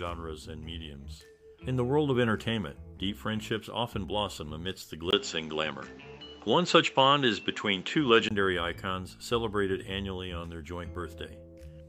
genres and mediums. In the world of entertainment, deep friendships often blossom amidst the glitz and glamour. One such bond is between two legendary icons celebrated annually on their joint birthday.